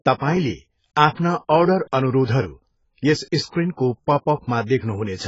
तपाईँले आफ्ना अर्डर अनुरोधहरू यस स्क्रिनको पप अपमा देख्नुहुनेछ।